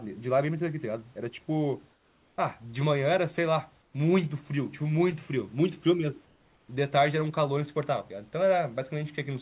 né? De lá é bem parecido aqui, tá ligado? Era tipo. Ah, de manhã era, sei lá, muito frio. Tipo, muito frio. Muito frio mesmo. De tarde era um calor insuportável, tá ligado? Então era basicamente o que é aqui no